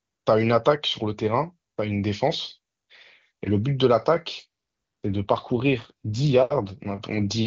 t'as une attaque sur le terrain, t'as une défense, et le but de l'attaque, c'est de parcourir 10 yards. On on- 10